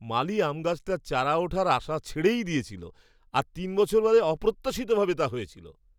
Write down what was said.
মালি আম গাছটার চারা ওঠার আশাই ছেড়ে দিয়েছিল, আর তিন বছর পরে অপ্রত্যাশিতভাবে তা হয়েছিল।